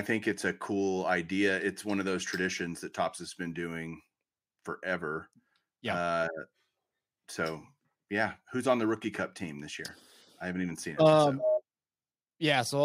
think it's a cool idea. It's one of those traditions that Topps has been doing forever. Yeah. Uh, so yeah, who's on the rookie cup team this year? I haven't even seen it. Um, so. Yeah, so